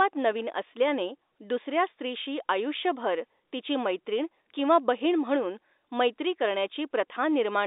नवीन असल्याने, दुसऱ्या स्त्रीशी आयुष्यभर तिची मैत्रीण किंवा बहीण म्हणून मैत्री करण्याची प्रथा निर्माण